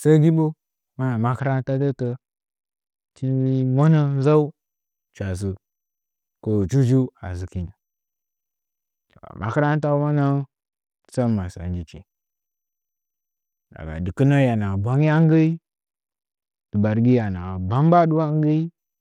sə gi bo tii mwana nzəung ko jejeung hɨcha dzu makarantaunəngən sən masəə nji chi daga dilkilnal hiya naha ɓarin dɨbargi hiya naha gbanh ɓari